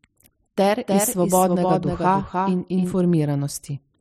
Ter iz svobodnega duha in informiranosti.